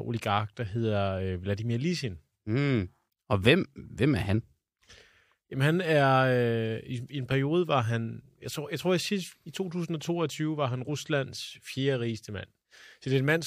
oligark, der hedder øh, Vladimir Lisin. Mm. Og hvem, hvem er han? Jamen han er, øh, i, i en periode var han, jeg tror, jeg tror jeg sidst, i 2022 var han Ruslands fjerde rigeste mand. Så det er en mand,